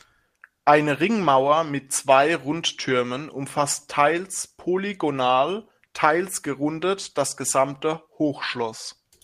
Eine Ringmauer mit zwei Rundtürmen umfasst teils polygonal, teils gerundet das gesamte Hochschloss.